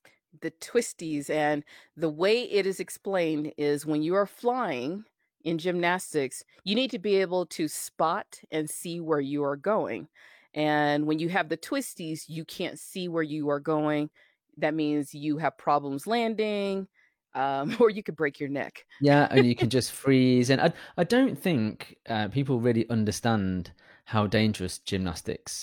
The twisties, and the way it is explained is when you are flying in gymnastics, you need to be able to spot and see where you are going. And when you have the twisties, you can't see where you are going. That means you have problems landing, um, or you could break your neck. yeah, and you can just freeze. And I, I don't think uh, people really understand how dangerous gymnastics